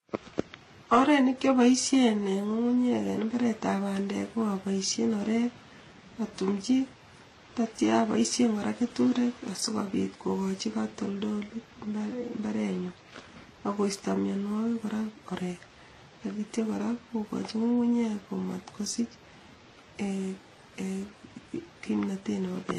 Oret nikiapoishen en ngungunyek en imbaretab bandek ko apaishen orek atumchin tetyo apaishen kora keturek asikopit kokochi katoldolik imbarenyu akoisto mianwokik kora korik akityo kora kokoch ngungunyek komatkosich en kimnatet nebo